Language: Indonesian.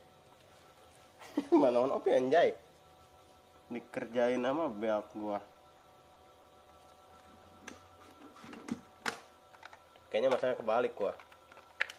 Manono apa anjay? Ya, Dikerjain sama belt gua. Kayaknya masangnya kebalik gua.